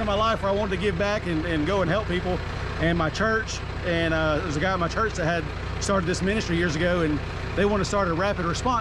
in my life where I wanted to give back and, and go and help people. And my church, and uh, there's a guy in my church that had started this ministry years ago, and they want to start a rapid response